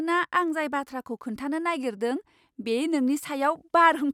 आं जाय बाथ्राखौ खोन्थानो नागिरदों, बे नोंनि सायाव बारहुंखा